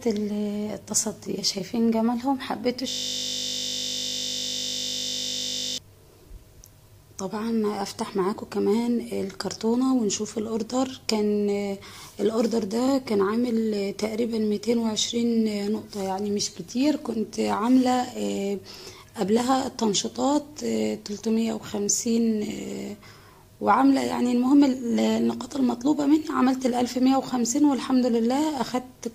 التصدي شايفين جمالهم حبيت طبعا افتح معاكم كمان الكرتونة ونشوف الاوردر كان الاوردر ده كان عامل تقريبا 220 نقطة يعني مش كتير كنت عاملة آه، قبلها التنشيطات 350 آه، وعاملة يعني المهم النقاط المطلوبة مني عملت الألف مية وخمسين والحمد لله أخدت